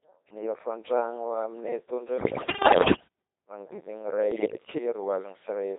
Ny hofantragno aminay tô dray ô magnodidigny 100000AR